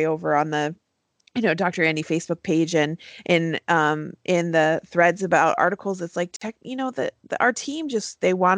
over on the you know dr andy facebook page and in um in the threads about articles it's like tech you know the, the our team just they want